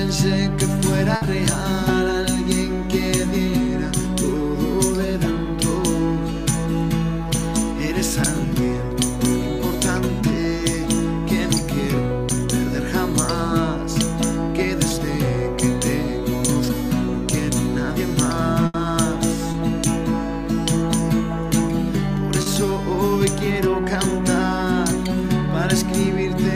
pensé que fuera real. Alguien que diera todo de tanto. Eres algo. escribirte